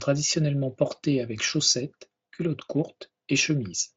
traditionnellement portés avec chaussettes, culotte courte, et chemise.